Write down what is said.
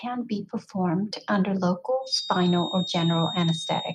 can be performed under local, spinal or general anesthetic.